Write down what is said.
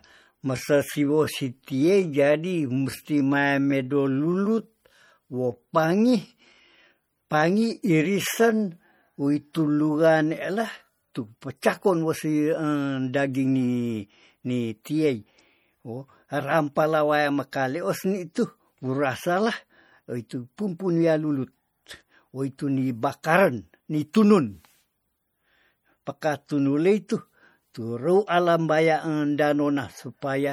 mese siwo sitie jadi mustimae medolulut wopangi pangi irisen wi tulua nela tu pecahkon wesih daging ni ni tiey woh rampa lawaye mekale osnituh rulah salah woitu pumpun lialulut woituni bakaren nitunun peka tunuleitu turu alam baya engdanona supaya